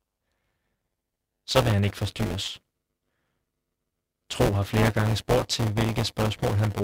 Så vil han ikke forstyrres. Tro har flere gange spurgt til, hvilke spørgsmål han bruger